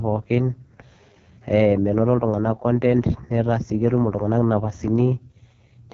pookin ee menoto iltungana content netaa sii ketum iltungana napasini